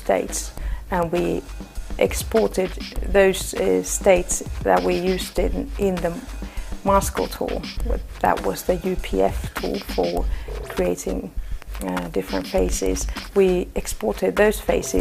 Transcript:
states, and we exported those uh, states that we used in, in the Maskell tool. That was the UPF tool for creating uh, different faces. We exported those faces